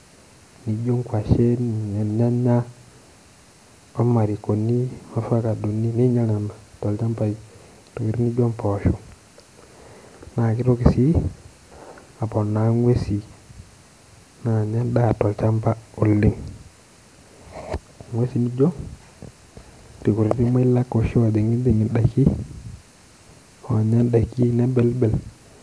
nijo ingoshen, olyanya, olmarinkoni, ovacadoni neinyala te ilchambai metumi duo impoosho naa keitoki sii aponaa inguesi naanya indaa te ilchamba oleng. Inguesi nijo inkurle ashu otingiding'idai oomya indaki nebelbel